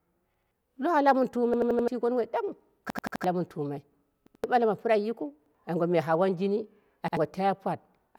lwa lwa mɨn tumai woi mɨn twi wundu woi ɗangwu kare lwa lwa mɨn tumai woi ɓala ma pira yikitu ai me hawan jini, aingwa taipot